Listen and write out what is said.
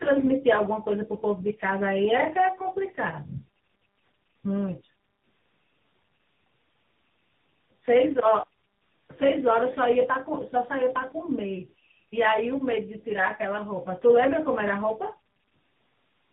transmitir alguma coisa para o povo de casa aí é que é complicado. Muito. Seis horas. Seis horas só ia para só saía para comer. E aí o medo de tirar aquela roupa. Tu lembra como era a roupa?